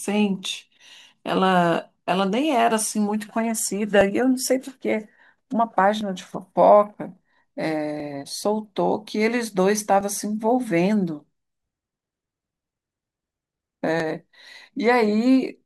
recente. Ela, ela nem era assim muito conhecida, e eu não sei por quê. Uma página de fofoca eh, soltou que eles dois estavam se envolvendo. eh, E aí,